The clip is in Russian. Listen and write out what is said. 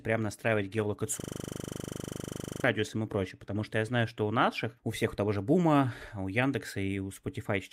прям настраивать геолокационно, радиусом и прочее? Потому что я знаю, что у наших, у всех у того же Бума, у Яндекса и у Spotify